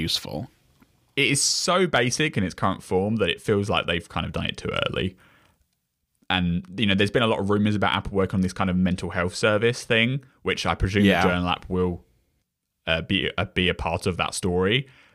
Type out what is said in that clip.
useful. It is so basic in its current form that it feels like they've kind of done it too early and you know there's been a lot of rumors about apple work on this kind of mental health service thing which i presume yeah. the journal app will uh, be, a uh, be a part of that story